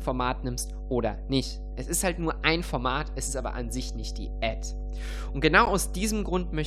Content-Format nimmst oder nicht. Es ist halt nur ein Format, es ist aber an sich nicht die Ad. Und genau aus diesem Grund möchte